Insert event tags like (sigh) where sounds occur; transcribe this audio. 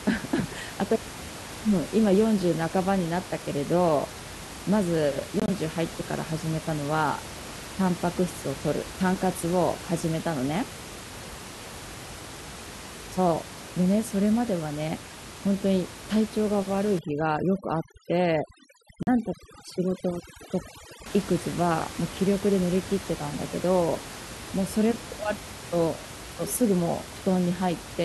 (laughs) 私、うん今40半ばになったけれど、まず40入ってから始めたのは、タンパク質を取る、タン活を始めたのね。そう。でね、それまではね、本当に体調が悪い日がよくあって、なんとか仕事と育児はもう気力で乗り切ってたんだけど、もうそれが終わると、そうすぐもう布団に入って、